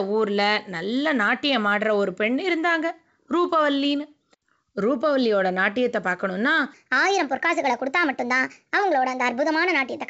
ஊரில் நல்ல நாட்டியம் ஆடுற ஒரு பெண் இருந்தாங்க ரூபவல்லின்னு ரூபவல்லியோட நாட்டியத்தை பார்க்கணுன்னா ஆயிரம் பொற்காசுகளை கொடுத்தா மட்டும்தான் அவங்களோட அந்த அற்புதமான நாட்டியத்தை